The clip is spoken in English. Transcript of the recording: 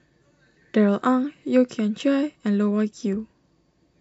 Darrell Ang Yeo Kian Chai and Loh Wai Kiew